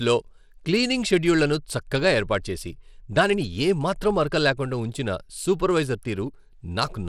cleaning షెడ్యూళ్ళను చక్కగా ఏర్పాటు చేసి, దానిని ఏమాత్రం మరకలు లేకుండా ఉంచిన సూపర్వైజర్ తీరు నాకు